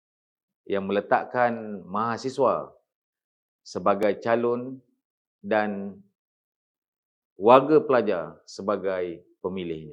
yang meletakkan mahasiswa sebagai calon dan warga pelajar sebagai pemilihnya.